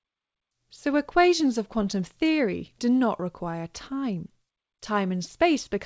So, equations of quantum theory do not require time. Time and space become